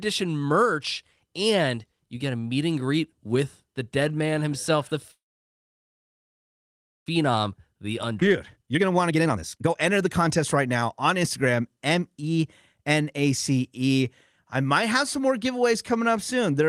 edition merch, and you get a meet and greet with the dead man himself, the Phenom, the Undertaker. Dude, you're going to want to get in on this. Go enter the contest right now on Instagram, M E N A C E. I might have some more giveaways coming up soon. There's